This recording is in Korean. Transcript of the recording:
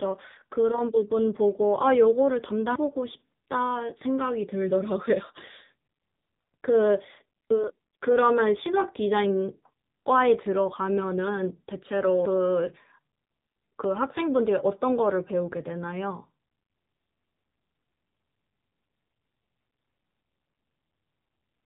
그래서 그런 부분 보고 아, 요거를 담당해보고 싶다 생각이 들더라고요. 그, 그, 그러면 시각 디자인 과에 들어가면은 대체로 그, 그 학생분들이 어떤 거를 배우게 되나요?